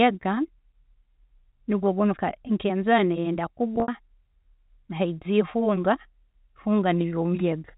Omuyaga, nigwe bunu nke- nkenjura neyenda kugwa, nihaija ihunga, ihunga nigwe muyaga.